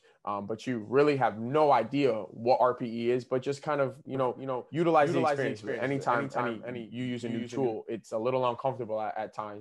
um, but you really have no idea what rpe is but just kind of you know utilize the experience with anytime any you use a new tool it's a little uncomfortable at, at times